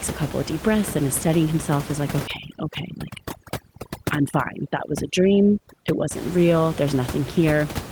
a couple of deep breaths and is steadying himself, is like, okay, okay, like, I'm fine. That was a dream. It wasn't real. There's nothing here.